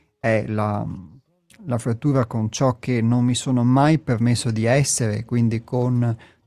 è la, la frattura con ciò che non mi sono mai permesso di essere, quindi con